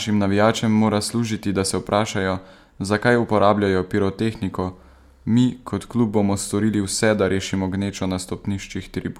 Našim navijačem mora služiti, da se vprašajo, zakaj uporabljajo pirotehniko, mi, kot klub, bomo storili vse, da rešimo gnečo na stopniščih